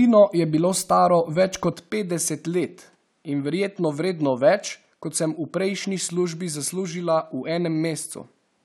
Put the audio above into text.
Vino je bilo staro več kot petdeset let in verjetno vredno več, kot sem v prejšnji službi zaslužila v enem mesecu.